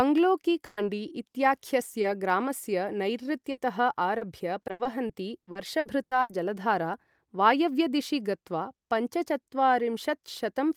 बङ्गलो की काण्डी इत्याख्यस्य ग्रामस्य नैर्ऋत्यतः आरभ्य प्रवहन्ती वर्षभृता जलधारा, वायव्यदिशि गत्वा पञ्चचत्वारिंशत्शतंफीट्